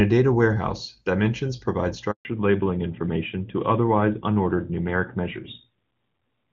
a data warehouse, dimensions provide structured labeling information to otherwise unordered numeric measures.